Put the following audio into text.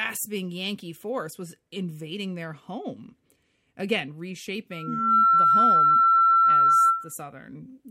grasping Yankee force was invading their home. Again, reshaping mm. the home as the southern